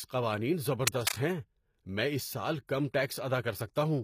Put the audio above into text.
قوانین زبردست ہیں! میں اس سال کم ٹیکس ادا کر سکتا ہوں!